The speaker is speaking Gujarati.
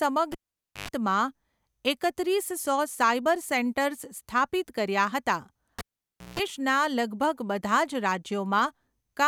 સમગ્ર ભારતમાં એકત્રીસ્સો સાયબર સેન્ટર્સ સ્થાપિત કર્યા હતા દેશના લગભગ બધા જ રાજ્યોમાં